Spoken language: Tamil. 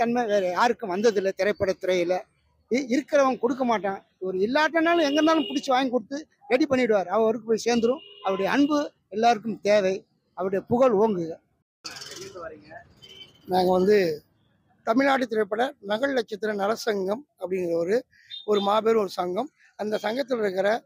தன்மை வேறு யாருக்கும் வந்ததில்லை திரைப்படத்துறையில் இருக்கிறவங்க கொடுக்க மாட்டான் இவர் இல்லாட்டனாலும் எங்கே இருந்தாலும் பிடிச்சி வாங்கி கொடுத்து ரெடி பண்ணிவிடுவார் அவருக்கு போய் சேர்ந்துடும் அவருடைய அன்பு எல்லாருக்கும் தேவை அவருடைய புகழ் ஓங்குக நாங்கள் வந்து தமிழ்நாடு திரைப்பட நகல் நட்சத்திர நலசங்கம் அப்படிங்கிற ஒரு ஒரு மாபெரும் ஒரு சங்கம் அந்த சங்கத்தில் இருக்கிற